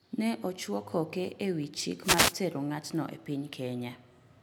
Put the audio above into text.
ne ochwo koke e wi chik mar tero ng’atno e piny Kenya.